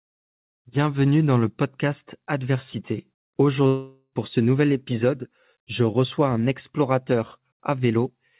Bienvenue dans le podcast Adversité. Aujourd'hui, pour ce nouvel épisode, je reçois un explorateur à vélo